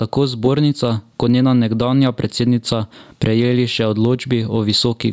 tako zbornica kot njena nekdanja predsednica prejeli še odločbi o visoki